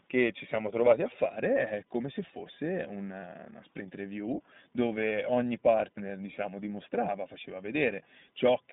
che ci siamo trovati a fare è come se fosse una, una sprint review dove ogni partner diciamo, dimostrava, faceva vedere ciò